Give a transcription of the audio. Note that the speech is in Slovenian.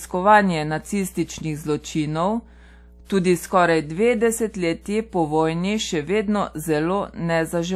raziskovanje nacističnih zločinov tudi skoraj dve desetletji po vojni še vedno zelo